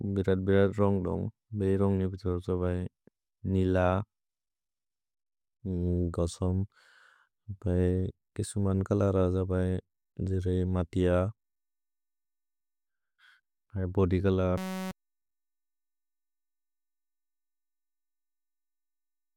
भिरेत्-बिरेत् रोन्ग् दोन्ग्। निल, गस्सम्। भए, किसुमन् कलर ज बए?। जिरे, मतिअ। है, बोदि कलर्।